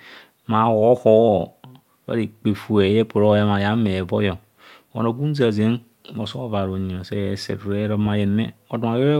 ma hoho bharekpa efu heyeng mma hoyam ayamhee voi. onoo gwa uzaazeng sa evaare unyi ero mmayene othumagwe